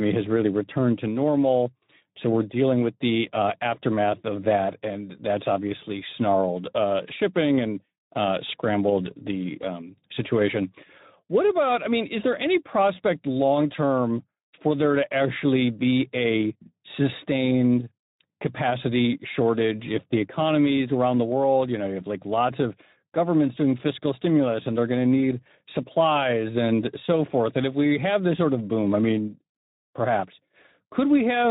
has really returned to normal. So we're dealing with the uh, aftermath of that, and that's obviously snarled uh, shipping and uh, scrambled the um, situation. What about? I mean, is there any prospect long term for there to actually be a sustained capacity shortage if the economies around the world, you know, you have like lots of government's doing fiscal stimulus and they're going to need supplies and so forth. And if we have this sort of boom, I mean, perhaps, could we have